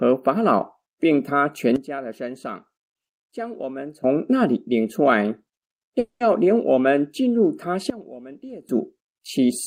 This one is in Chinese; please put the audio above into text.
和法老并他全家的身上，将我们从那里领出来，要领我们进入他向我们列祖启